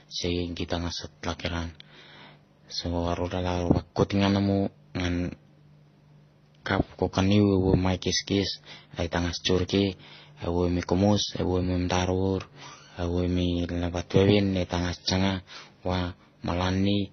se i geit te ngas tlakiran, so o lalro vakoit ngan mo ngan, kap ko kap niu, evoi mai keskes ai tangas tsorke evoi mi kamois, evoi mi manadr vour, evoi mi labat vevin at tangas tsanga va malan ni